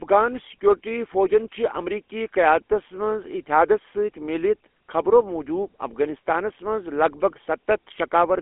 افغان security فوجَن چھِ امریکی قیادتس منز اتحادس سۭتۍ میلِتھ خبرو٘ موجوُب افغانستانَس منٛز لَگ بَھگ سَتتھَ شکاور